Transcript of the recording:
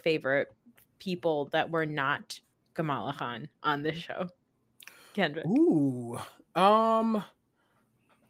favorite people that were not Kamala Khan on this show? Kendra. Ooh. Um